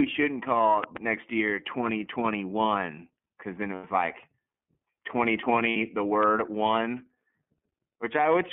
shouldn't call next year 2021 because then it like 2020 the word one which I which